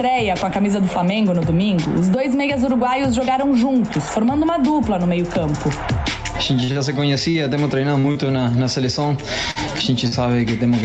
estreia com a camisa do Flamengo no domingo, os dois meias uruguaios jogaram juntos, formando uma dupla no meio-campo a gente já se conhecia, temos treinado muito na, na seleção. A gente sabe que temos